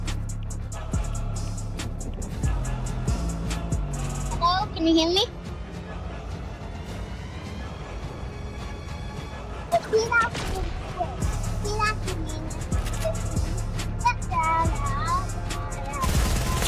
Can you hear me?